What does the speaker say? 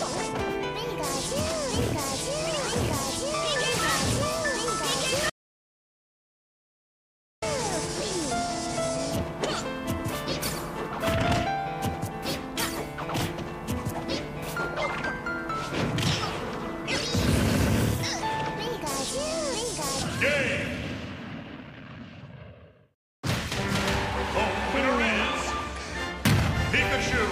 game. Pikachu!